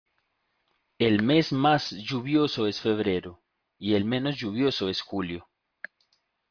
El mes más lluvioso es febrero y el menos lluvioso es julio.